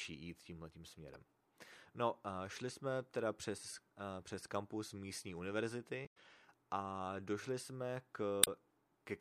jít tímhle tím směrem. No, šli jsme teda přes, přes kampus místní univerzity, a došli jsme k, ke